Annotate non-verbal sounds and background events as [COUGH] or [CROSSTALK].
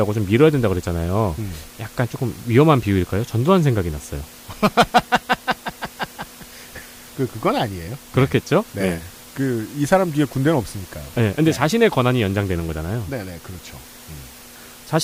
좀 밀어야 된다고 그랬잖아요. 음. 약간 조금 위험한 비유일까요? 전두환 생각이 났어요. [LAUGHS] 그 그건 아니에요. 네. 그렇겠죠? 네. 네. 네. 그, 그이 사람 뒤에 군대는 없으니까요. 네. 근데 네. 자신의 권한이 연장되는 거잖아요. 네, 네, 그렇죠. 음.